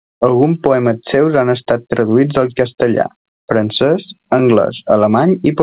Alguns poemes seus han estat traduïts al castellà, francès, anglès, alemany i